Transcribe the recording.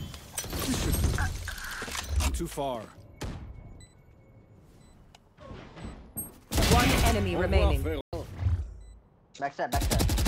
too far. One enemy One remaining. Well backstab, backstab.